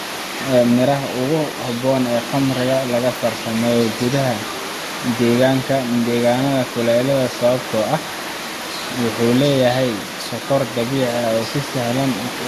miraha ugu habboon ee khamriga laga farsameeyo gudaha deegaanada kulaylaha ah sababtoo ah wuxuu leeyahay sokor dabiici ah oo si sahlan